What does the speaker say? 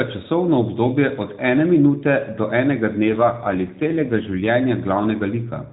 časovno obdobje od ene minute do enega dneva ali celega življenja glavnega lika.